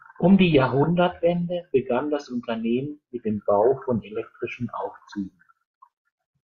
Um die Jahrhundertwende begann das Unternehmen mit dem Bau von elektrischen Aufzügen.